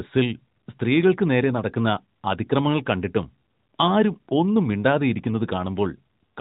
ബസില്‍ സ്ത്രീകള്‍ക്ക് നേരെ നടക്കുന്ന അതിക്രമങ്ങള്‍ കണ്ടിട്ടും ആരും ഒന്നും മിണ്ടാതെയിരിക്കുന്നത് കാണുമ്പോള്‍